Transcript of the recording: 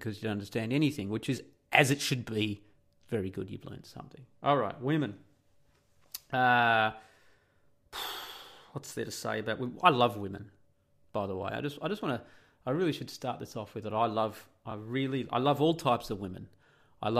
because you don't understand anything, which is as it should be. Very good. You've learned something. All right, women. Uh, what's there to say about? Women? I love women. By the way, I just I just want to. I really should start this off with that. I love. I really. I love all types of women. I